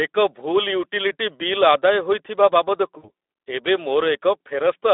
ଏକ ଭୁଲ୍ utility bill ଆଦାୟ ହୋଇଥିବା ବାବଦକୁ ଏବେ ମୋର ଏକ ଫେରସ୍ତ